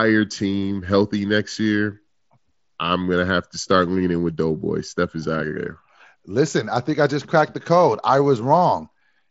team healthy next year, I'm gonna have to start leaning with Doughboy. Steph is out of there. Listen, I think I just cracked the code. I was wrong.